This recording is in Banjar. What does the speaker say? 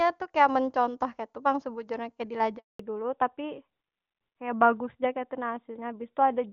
nya tu kaya mencontoh kaytu pang sebujurnya, kaya dilajari dulu tapi, kaya bagus ja kaytu nah hasilnya. Bis tu ada